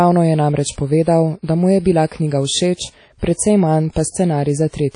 Nedavno je namreč povedal, da mu je bila knjiga všeč, precej manj pa scenarij za tretji